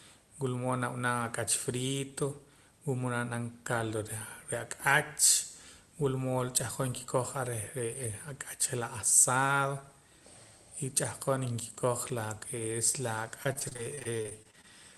wila mood nab'anam ak'ach frito wula mood nab'anam clado reh ak'ach wula mood ch'anqon nkikoha ar reh re'ee ak'ach je'laa azado y ch'ahqon nkikoj la lo ke es la ak'ach re'ee